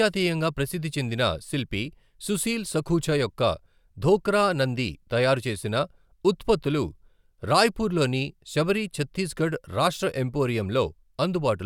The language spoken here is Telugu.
అంతర్జాతీయంగా ప్రసిద్ధి చెందిన శిల్పి సుశీల్ సఖూజ యొక్క ధోక్రా నంది తయారుచేసిన ఉత్పత్తులు రాయ్పూర్లోని శబరి ఛత్తీస్గఢ్ రాష్ట్ర ఎంపోరియంలో అందుబాటులో